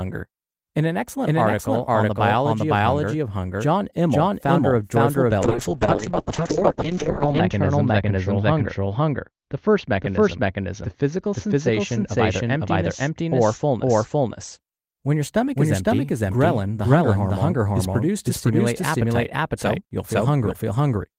hunger. In an excellent article on the biology of hunger, John Immel, founder of Joyful Belly, talks about the four internal mechanisms that control hunger. The first mechanism, the physical sensation of either emptiness or fullness. When your stomach is empty, ghrelin, the hunger hormone, is produced to stimulate appetite, so you'll feel hungry.